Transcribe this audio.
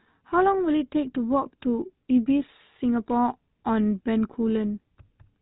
how long will it take to walk to Ibis Singapore on Bencoolen